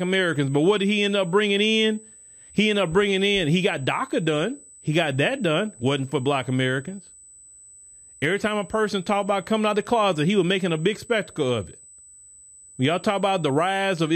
Americans. But what did he end up bringing in? He ended up bringing in, he got DACA done. He got that done. Wasn't for black Americans. Every time a person talked about coming out the closet, he was making a big spectacle of it. When y'all talk about the rise of